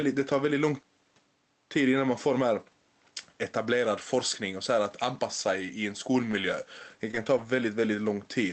det tar väldigt lång tid innan man får de här etablerad forskning och så här att anpassa sig i en skolmiljö. Det kan ta väldigt, väldigt lång tid.